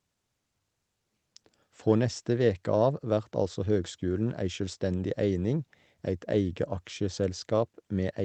Frå neste veke av vert altså høgskulen ei sjølvstendig eining, eit eige aksjeselskap med